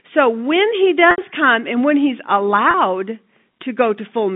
So when he does come and when he's allowed to go to full